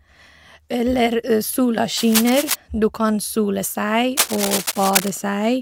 Eller sola skinner, du kan sole seg og bade seg.